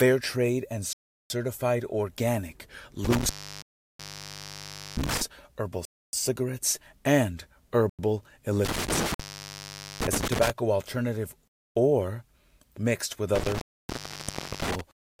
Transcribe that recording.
fair trade and certified organic herbal cigarettes, and herbal e-liquids. tobacco alternative or mixed with